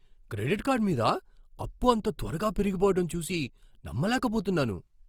Credit card మీద అప్పు అంత త్వరగా పెరిగిపోవడం చూసి నమ్మలేకపోతున్నాను.